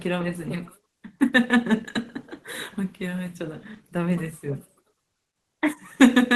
諦めずによかった。諦めちゃだ、ダメですよ。